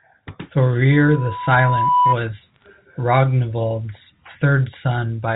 Thorir the Silent was Rognvald's third son by